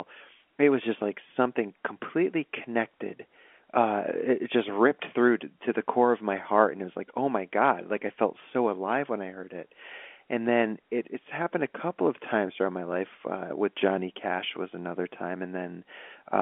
it was just like something completely connected. Uh, it just ripped through to, the core of my heart, and it was like, oh my god! Like I felt so alive when I heard it. And then it, it's happened a couple of times throughout my life. Uh, with Johnny Cash was another time, and then